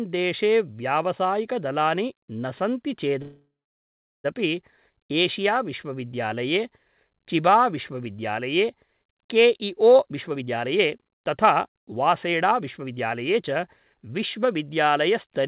जपान्देशे व्यावसायिकदलानि न सन्ति चेदपि एशियाविश्वविद्यालये, चिबाविश्वविद्यालये, केइओविश्वविद्यालये, तथा वासेडाविश्वविद्यालये च विश्वविद्यालयस्तरीयदलानि